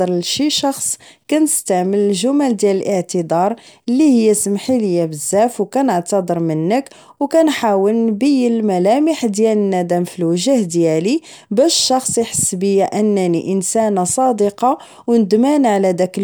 لشي شخص كنستعمل الجمل ديال الاعتذار اللي هي سمحيليا بزاف و كنعتاذر منك و كنحاول نبين ملامح الندم فالوجه ديالي باش الشخص احس بيا انني انسانة صادقة و ندمانة على داك